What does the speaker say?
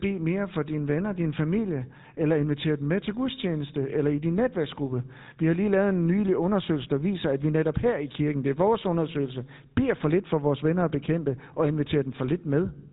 bede mere for dine venner, din familie, eller invitere dem med til gudstjeneste, eller i din netværksgruppe. Vi har lige lavet en nylig undersøgelse, der viser, at vi netop her i kirken, det er vores undersøgelse, beder for lidt for vores venner og bekendte, og inviterer dem for lidt med.